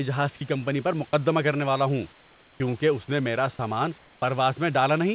جہاز کی کمپنی پر مقدمہ کرنے والا ہوں کیونکہ اس نے میرا سامان پرواز میں ڈالا نہیں